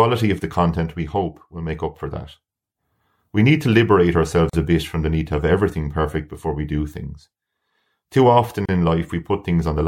quality of the content we hope will make up for that. We need to liberate ourselves a bit from the need to have everything perfect before we do things. Too often in life, we put things on the